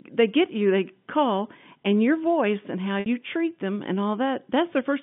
they get you they call and your voice and how you treat them and all that that's their first